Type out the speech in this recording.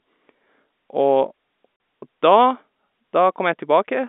og Og da da kom jeg tilbake.